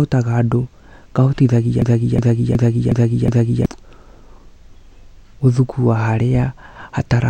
kahotithagia gũthugua harĩa